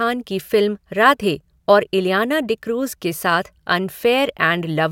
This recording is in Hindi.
खान की फ़िल्म 'राधे' और इलियाना डिक्रूज़ के साथ 'अनफ़ेयर एंड